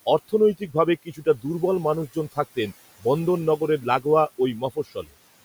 অর্থনৈতিক ভাবে কিছুটা দুর্বল মানুষজন থাকতেন বন্দর নগরের লাগোয়া ওই মফস্‌সলে